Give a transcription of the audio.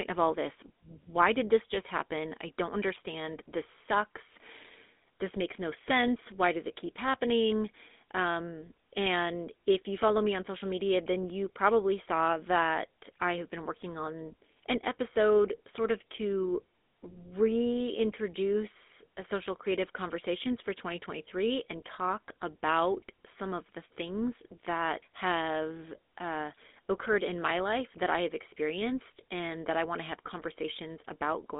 of all this? Why did this just happen? I don't understand. This sucks. This makes no sense. Why does it keep happening? Um, and if you follow me on social media, then you probably saw that I have been working on an episode sort of to reintroduce social creative conversations for 2023 and talk about some of the things that have uh, occurred in my life that I have experienced and that I want to have conversations about going